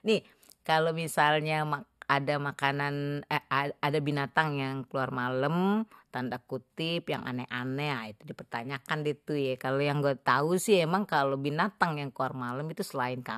kalau misalnya ada makanan ada binatang yang keluar malam tanda kutip yang aneh-aneh nah kebanyakan gitu ya kalau yang baru tahu sih emang kalau binatang yang normal itu selain